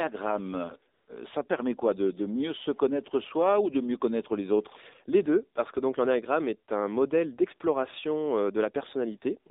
l'énéagramme. Euh, ça permet quoi de, mieux se connaître soi ou de mieux connaître les autres Les deux, parce que donc l'anagramme est un modèle d'exploration euh, de la personnalité,